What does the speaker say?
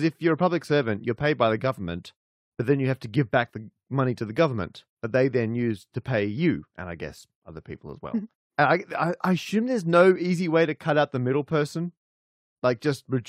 if you're a public servant, you're paid by the government, but then you have to give back the money to the government that they then use to pay you, and I guess other people as well. and I, I, I assume there's no easy way to cut out the middle person, like just